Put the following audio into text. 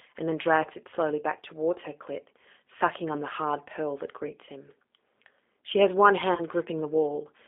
and then drags it slowly back towards her clit, sucking on the hard pearl that greets him. She has one hand gripping the wall